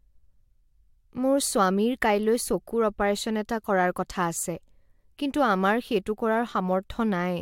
মোৰ স্বামীৰ কাইলৈ চকুৰ অপাৰেশ্যন এটা কৰাৰ কথা আছে কিন্তু আমাৰ সেইটো কৰাৰ সামৰ্থ নাই।